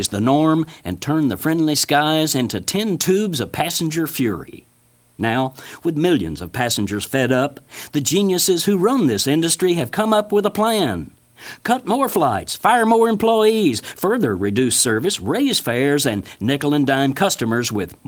the norm, and turned the friendly skies into tin tubes of passenger fury. Now, with millions of passengers fed up, the geniuses who run this industry have come up with a plan. Cut more flights, fire more employees, further reduce service, raise fares, and nickel and dime customers with